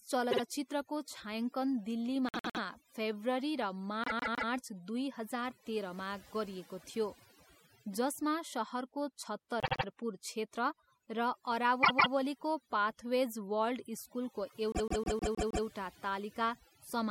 चलचित्रको छायाङ्कन दिल्लीमा फेब्रुअरी र मार्च दुई हजार तेह्रमा गरिएको थियो, जसमा सहरको छत्तरपुर क्षेत्र र अरावलीको पाथवेज वर्ल्ड स्कुलको एउटा तालिका